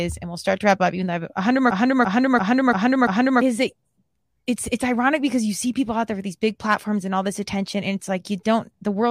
is, and we'll start to wrap up, even though I have 100 more is it it's it's ironic because you see people out there with these big platforms and all this attention and it's like you don't the world